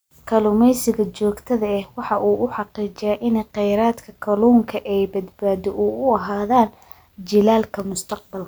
Kalluumeysiga joogtada ahi waxa uu xaqiijiyaa in kheyraadka kalluunka ay badbaado u ahaadaan jiilalka mustaqbalka.